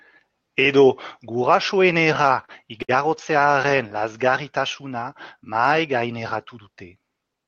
Edo gurasoenera igarotzearen lazgarritasuna mahaigaineratu dute.